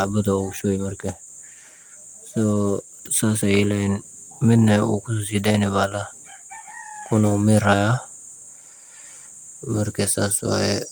xabado ogi shubi so saas ay lahan mid na ugu sosidaynayoh bahalaha kuna umirahaya, marka saas